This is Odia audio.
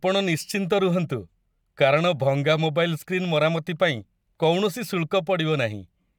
ଆପଣ ନିଶ୍ଚିନ୍ତ ରୁହନ୍ତୁ, କାରଣ ଭଙ୍ଗା ମୋବାଇଲ୍ ସ୍କ୍ରିନ୍ ମରାମତି ପାଇଁ କୌଣସି ଶୁଳ୍କ ପଡ଼ିବନାହିଁ,